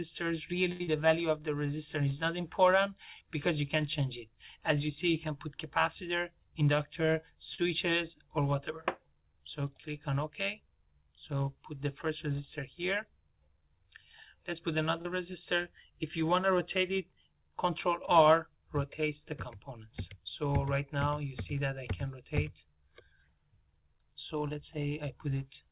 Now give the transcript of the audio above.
resistors really the value of the resistor is not important because you can change it as you see you can put capacitor inductor switches or whatever so click on ok so put the first resistor here let's put another resistor if you want to rotate it control R rotates the components so right now you see that I can rotate so let's say I put it